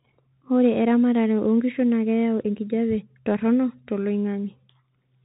oe eramatare oonkishu naa keyau enkijape toronok tloingangi